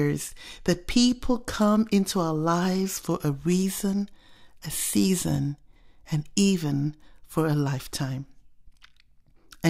years that people come into our lives for a reason, a season, and even for a lifetime.